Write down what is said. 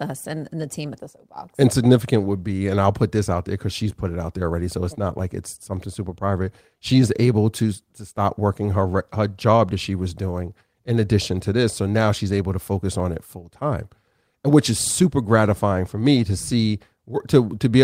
us and, and the team at the soapbox. insignificant would be, and I'll put this out there because she's put it out there already, so it's not like it's something super private. She's able to to stop working her her job that she was doing in addition to this, so now she's able to focus on it full time, which is super gratifying for me to see to to be